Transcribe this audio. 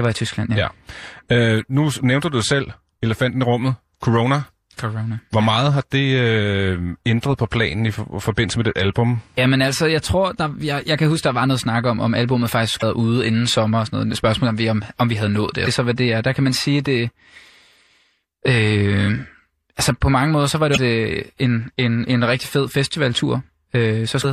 var i Tyskland, ja. ja. Øh, nu nævnte du selv, elefanten i rummet, corona. Corona. Hvor meget har det øh, ændret på planen i forbindelse med det album, Jamen altså, jeg tror, der, jeg, jeg kan huske, der var noget snak om, om albumet faktisk været ude inden sommer og sådan noget. Det Spørgsmålet om vi, om, om vi havde nået det er så, hvad det er. Der kan man sige, det... Øh, altså på mange måder, så var det et, øh, en, en, en rigtig fed festivaltur. Øh, så spillet,